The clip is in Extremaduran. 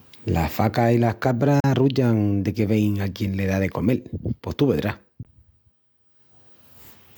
Las vacas i las cabras arrullan deque vein a quien le da de comel, pos tu vedrás.